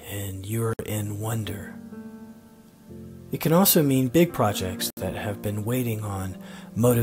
and you're in wonder. It can also mean big projects that have been waiting on